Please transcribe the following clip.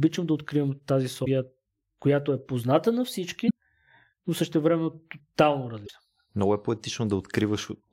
обичам да откривам тази София, която е позната на всички, но също време тотално различна. Много е поетично да откриваш